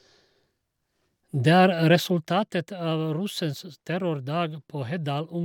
Det er resultatet av russens "terrordag" på Heddal